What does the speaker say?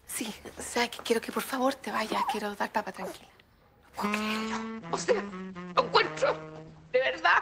¿Sabes Quiero que por favor te vayas. Quiero dar papa tranquila. No puedo creerlo. O sea, lo encuentro. De verdad.